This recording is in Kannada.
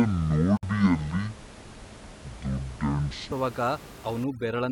ನೋಡಿ ಅಲ್ಲಿ. ದುಡ್ಡ್ ಎಣ್ಸೋವಾಗ ಅವ್ನು ಬೆರಳನ್ನ ನೆಕ್ಕಿ ನೆಕ್ಕಿ ಎಣಿಸ್ತಿದಾನೆ.